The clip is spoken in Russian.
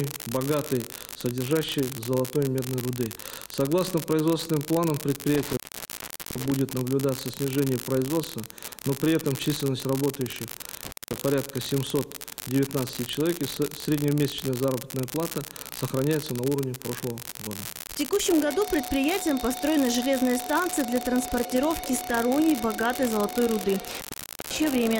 богатой, содержащей золотой и медной руды. Согласно производственным планам предприятия, будет наблюдаться снижение производства, но при этом численность работающих – порядка 700 19 человек, и среднемесячная заработная плата сохраняется на уровне прошлого года. В текущем году предприятием построены железные станции для транспортировки сторонней богатой золотой руды. время